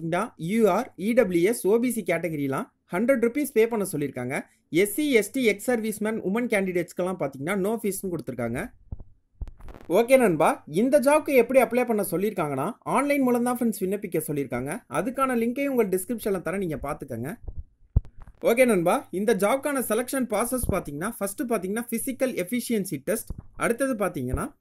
பார்த்தீங்கன்னா UR EWS OBC கேட்டகரிலாம் hundred rupees pay பண்ண சொல்லியிருக்காங்க SC ST ex serviceman woman கேண்டிடேட்ஸ்க்கெல்லாம் பார்த்தீங்கன்னா நோ ஃபீஸும் கொடுத்துருக்காங்க ஓகே நண்பா இந்த ஜாப்க்கு எப்படி அப்ளை பண்ண சொல்லியிருக்காங்கன்னா ஆன்லைன் மூலம் தான் ஃப்ரெண்ட்ஸ் விண்ணப்பிக்க சொல்லியிருக்காங்க அதுக்கான லிங்கையும் உங்கள் டிஸ்கிரிப்ஷனில் தரேன் நீங்கள் பார்த்துக்கங்க ஓகே நண்பா இந்த ஜாப்க்கான செலெக்ஷன் ப்ராசஸ் பார்த்தீங்கன்னா ஃபஸ்ட்டு பார்த்தீங்கன்னா ஃபிசிக்கல் எஃபிஷியன்சி டெஸ்ட் அடுத்தது பார்த்தீங்கன்னா